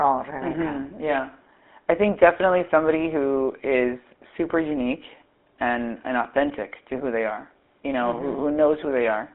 Rebecca. Mm-hmm. Yeah. I think definitely somebody who is super unique and, and authentic to who they are. You know, mm-hmm. who, who knows who they are.